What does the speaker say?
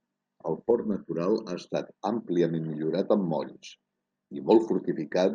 El port natural ha estat àmpliament millorat amb molls, i molt fortificat